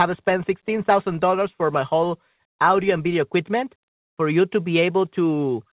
have spent 16,000 dollars for my whole audio and video equipment for you to be able to